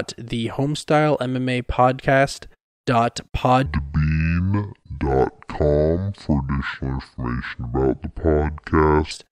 www.thehomestylemmapodcast.podbean.com for additional information about the podcast.